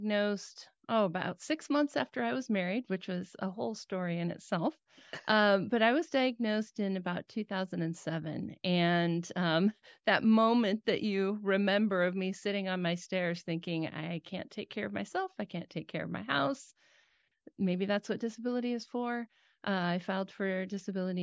diagnosed oh, about six months after I was married, which was a whole story in itself. Um, but I was diagnosed in about 2007. And um, that moment that you remember of me sitting on my stairs thinking, I can't take care of myself, I can't take care of my house. Maybe that's what disability is for. Uh, I filed for disability